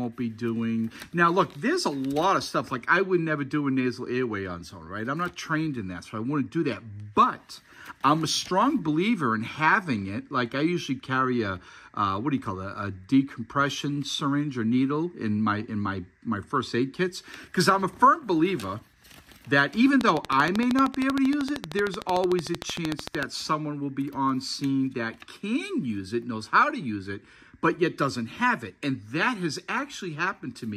won't be doing. Now, look, there's a lot of stuff. Like, I would never do a nasal airway on someone, right? I'm not trained in that, so I wouldn't do that. But I'm a strong believer in having it. Like, I usually carry a, uh, what do you call it, a decompression syringe or needle in my, in my, my first aid kits because I'm a firm believer – that even though I may not be able to use it, there's always a chance that someone will be on scene that can use it, knows how to use it, but yet doesn't have it. And that has actually happened to